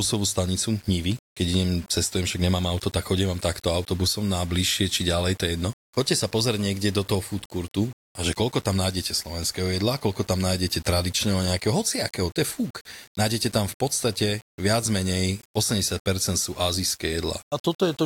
stanicu Nivy, keď idem, cestujem, však nemám auto, tak vám takto autobusom na bližšie či ďalej, to je jedno. Chodte sa pozrieť niekde do toho food courtu, a že koľko tam nájdete slovenského jedla, koľko tam nájdete tradičného nejakého, hociakého, to je fúk. Nájdete tam v podstate viac menej 80% sú azijské jedla. A toto je to,